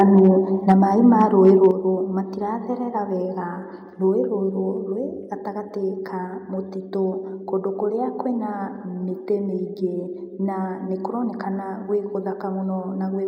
na maĩ ma rũĩ rũrũ, matiratherera wega. Rũĩ rũrũ rwĩ gatagatĩ ka mũtitũ, kũndũ kũrĩa kwĩna mĩtĩ mĩingĩ na nĩkũronekana gwĩ gũthaka mũno na gwĩ